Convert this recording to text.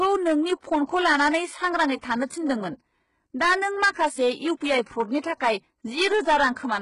नोंनि फ'नखौ लानानै सांग्राङै थानो थिन्दोंमोन। दा नों माखासे इउ.पि.आइ. फ्र'डनि थाखाय जिरोजा रां खोमानांबाय!